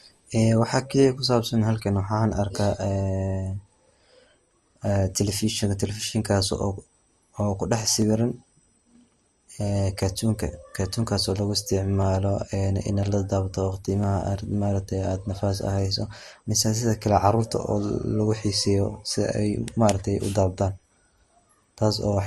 Eee waxa kaliya ku saabsan halkan waxaan arkaa ,ee telefishan, telefishan kaas oo kudhax sawiran ee cartoon ka ,cartoon kaas oo lagu isticmaalo ini la daawdo waqtimaha ma ragte ee aad nafaas hayso .Mise sidakle caruurta oo lagu xiseeyo sida ay ma aragte ay u dawadaan taas oo